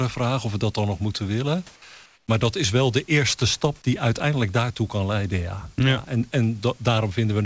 vraag... of we dat dan nog moeten willen. Maar dat is wel de eerste stap die uiteindelijk daartoe kan leiden, ja. ja. en en daarom vinden we